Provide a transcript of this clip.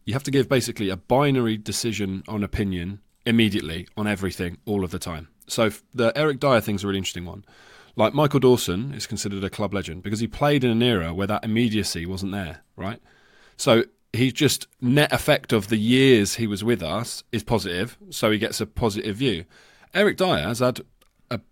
you have to give basically a binary decision on opinion immediately on everything, all of the time. So the Eric Dier thing's a really interesting one. Like Michael Dawson is considered a club legend because he played in an era where that immediacy wasn't there, right? So he's just net effect of the years he was with us is positive, so he gets a positive view. Eric Dier has had a,